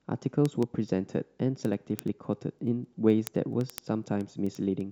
articles were presented and selectively quoted in ways that were sometimes misleading